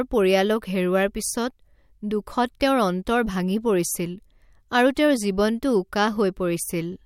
পৰিয়ালক হেৰুওৱাৰ পিছত, দুখত তেওঁৰ অন্তৰ ভাঙি পৰিছিল আৰু তেওঁৰ জীৱনটো উকা হৈ পৰিছিল।